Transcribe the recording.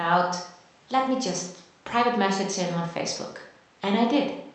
out. Let me just private message him on Facebook. And I did.